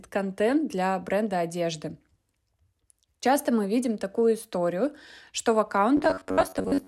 контент для бренда одежды? Часто мы видим такую историю, что в аккаунтах просто